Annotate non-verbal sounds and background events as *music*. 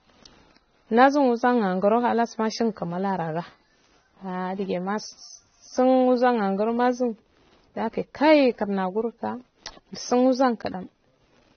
*noise* nazu muzan angoro kalas mashinku mula caga ah dige masan wuzan angro mazum haki kai kurnagur do ulsuu wuzan haki kai kurnagur do